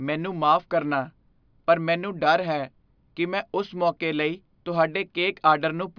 ਮੈਨੂੰ ਮਾਫ਼ ਕਰਨਾ, ਪਰ ਮੈਨੂੰ ਡਰ ਹੈ ਕਿ ਮੈਂ ਉਸ ਮੌਕੇ ਲਈ ਤੁਹਾਡੇ ਕੇਕ ਆਰਡਰ ਨੂੰ